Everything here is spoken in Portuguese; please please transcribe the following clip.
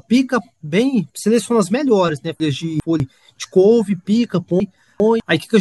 pica bem, seleciona as melhores, né? Folhas de, de couve, pica, põe. Aí o que, que a